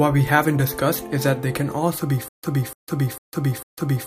what we haven't discussed is that they can also be flipped